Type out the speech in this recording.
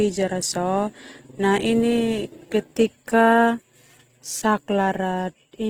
pijar, ketika saklar